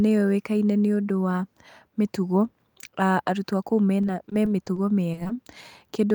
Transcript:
nĩ yũĩkaine nĩ ũndũ wa mĩtugo, a arutwo a kũu mena me mĩtugo mĩega , kĩndũ